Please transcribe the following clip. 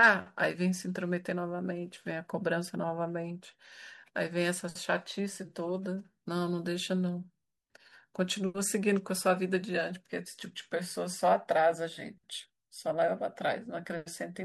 aí vem se intrometer novamente, vem a cobrança novamente, aí vem essa chatice toda. Não, não deixa não. Continua seguindo com a sua vida adiante, porque esse tipo de pessoa só atrasa a gente, só leva para trás, não acrescenta em